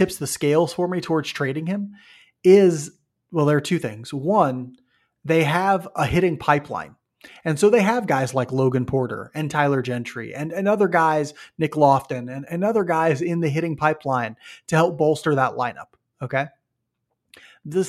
tips the scales for me towards trading him is well, there are two things. One, they have a hitting pipeline and so they have guys like Logan Porter and Tyler Gentry and, and other guys, Nick Loftin and, and other guys in the hitting pipeline to help bolster that lineup. Okay. The